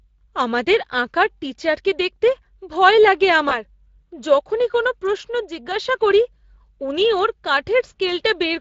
আমাদের আঁকার টিচারকে দেখতে ভয় লাগে আমার। যখনই কোন প্রশ্ন জিজ্ঞাসা করি, উনি ওঁর কাঠের স্কেলটা বের